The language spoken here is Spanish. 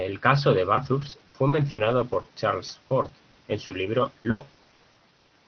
El caso de Bathurst fue mencionado por Charles Fort en su libro "Lo!".